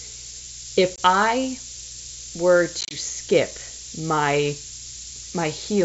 if I were to skip my my healing